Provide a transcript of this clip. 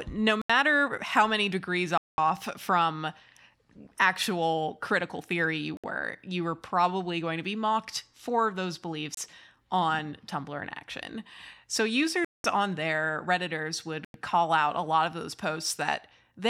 no matter how many degrees off from actual critical theory you were, you were probably going to be mocked for those beliefs on Tumblr in action. So, users on there, Redditors, would call out a lot of those posts that